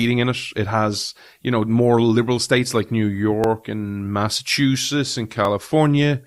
in it, it has, you know, more liberal states like New York and Massachusetts and California.